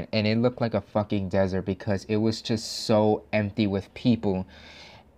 and it looked like a fucking desert because it was just so empty with people,